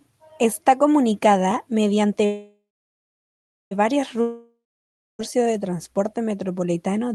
Está comunicada mediante varias Consorcio de Transporte Metropolitano